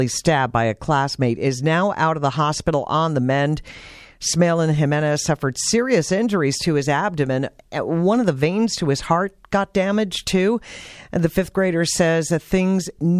stabbed by a classmate, is now out of the hospital on the mend. Smalin Jimenez suffered serious injuries to his abdomen. Uh, one of the veins to his heart got damaged, too. the fifth grader says that things